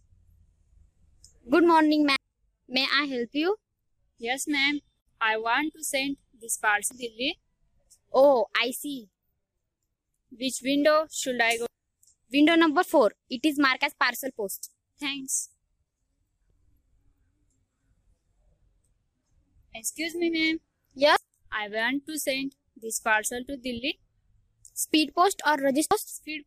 Good morning, ma'am. May I help you? Yes, ma'am. I want to send this parcel Delhi. Oh, I see. Which window should I go Window number 4. It is marked as parcel post. Thanks. Excuse me, ma'am. Yes? I want to send this parcel to Delhi. Speed post or register post? Speed